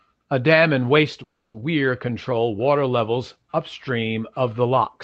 A dam and waste weir control water levels upstream of the locks.